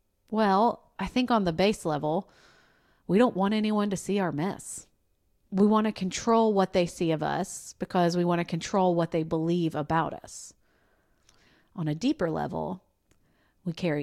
Well, I think on the base level, we don't want anyone to see our mess. We want to control what they see of us because we want to control what they believe about us. On a deeper level, we carry